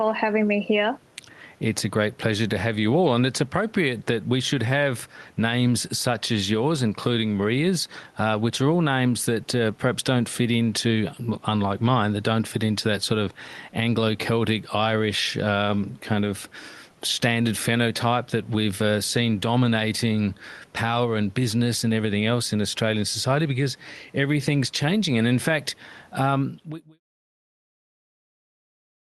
for having me here. It's a great pleasure to have you all, and it's appropriate that we should have names such as yours, including Marija's, uh, which are all names that uh, perhaps don't fit into, unlike mine, that don't fit into that sort of Anglo Celtic Irish um, kind of standard phenotype that we've uh, seen dominating power and business and everything else in Australian society because everything's changing. And in fact, um, we, we always talk about ourselves as a multicultural